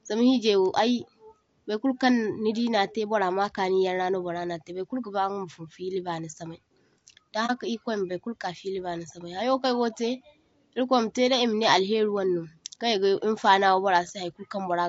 zam hijai wo ai barkul kan nidi na te bara ma kani yan ra no bara na te, bar kul gaba inga ma fulfili bani samai, dan haka irkwai ma bar kulu ka fili bani samai. hawo kan ay go te irkwai ma tedai alheri wanno, kaŋ iga infanawa bara se haikulu kan bara